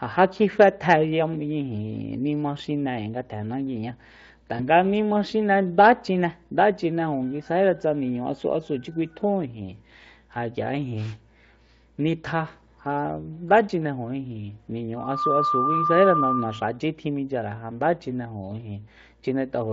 Ja ja kjifetje ya nima xine kúi ngatjen nanguiña tanga nima xine ndá chine nda chineju nguisajira tsa niñu asuasuchi kuitju ja kia ijin nitja ja nda chineju niñu asuasu nuisaji tsanga naxachi tjiminchyare ja nda chineju ijin chinet'ajo